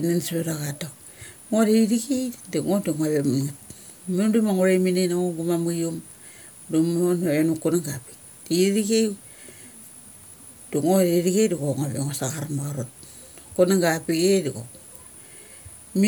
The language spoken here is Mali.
nun savtha cha. Ngo thai thi chai da ngo da ngua ve mangeth. Mun do ma angngu thaim ini na ngo gu mamukiom da umo da nave ma kunanga avapik. Ithi chai, da ngo thathi chai da chok ngua ve ngua sung ngar mar ma chorot kun ang ga ava pi chai da chok mi